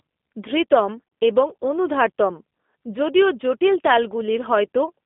ধৃতম এবং অনুধার্তম যদিও জটিল তালগুলির হয়তো